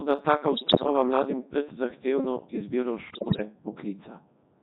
da taka ustanova mladim pred zahtevno izbiro šole, poklica?